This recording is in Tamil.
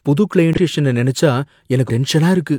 புது க்ளையண்ட்டுக்கு பிரஸென்டேஷன நனைச்சா எனக்கு டென்ஷனா இருக்கு.